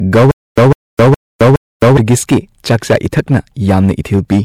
ꯒꯣꯋꯥꯒꯤ ꯄꯣꯔꯇꯨꯒꯤꯖꯀꯤ ꯆꯥꯛꯆꯥ ꯏꯊꯛꯅ ꯌꯥꯝꯅ ꯏꯊꯤꯜ ꯄꯤ꯫